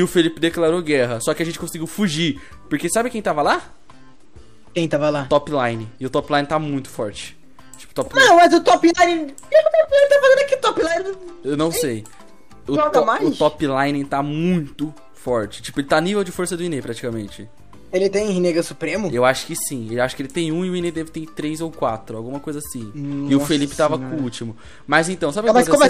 o Felipe declarou guerra. Só que a gente conseguiu fugir. Porque sabe quem tava lá? Quem tava lá? Topline. E o Topline tá muito forte. Tipo, top Não, mas o Topline. O que o tá, tá fazendo aqui? Line? Eu não Ei, sei. O, to... mais? o Topline tá muito forte. Tipo, ele tá nível de força do Inê praticamente. Ele tem Renega Supremo? Eu acho que sim. Eu acho que ele tem um e o Ine deve ter três ou quatro, alguma coisa assim. Nossa e o Felipe tava com o último. Mas então, sabe o que Mas como